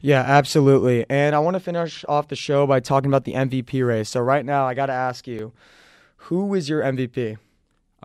Yeah, absolutely. And I want to finish off the show by talking about the MVP race. So right now, I got to ask you, who is your MVP?